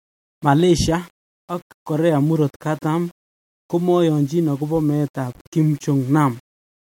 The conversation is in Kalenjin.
Malaysia ak K.murot katam komoyochin akobo meet tab Kim Jong nam